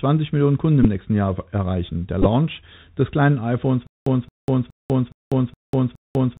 20 Millionen Kunden im nächsten Jahr erreichen. Der Launch des kleinen iPhones zum